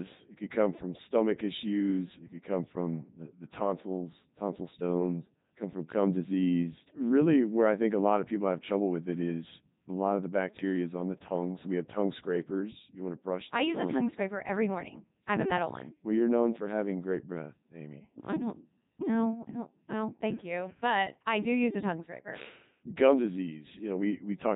It could come from stomach issues. It could come from the, the tonsils, tonsil stones. Come from gum disease. Really, where I think a lot of people have trouble with it is a lot of the bacteria is on the tongue. So we have tongue scrapers. You want to brush. I use a tongue scraper every morning. I have wow. a metal one. Well, you're known for having great breath, Amy. I don't. No, I don't. Well, thank you, but I do use a tongue scraper. Gum disease. You know, we we talked